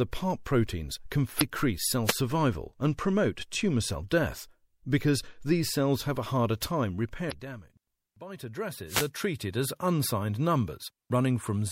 the PARP proteins can further decrease cell survival and promote tumor cell death because these cells have a harder time repairing damage. Byte addresses are treated as unsigned numbers, running from